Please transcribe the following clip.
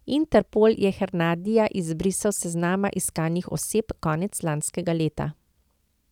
Interpol je Hernadija izbrisal s seznama iskanih oseb konec lanskega leta.